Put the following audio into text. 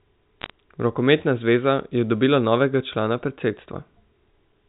Rokometna zveza je dobila novega člana predsedstva.